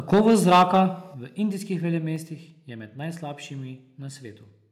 Kakovost zraka v indijskih velemestih je med najslabšimi na svetu.